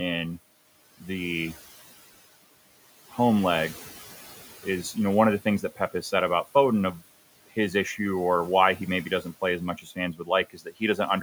in the home leg, is you know one of the things that Pep has said about Foden of his issue or why he maybe doesn't play as much as fans would like is that he doesn't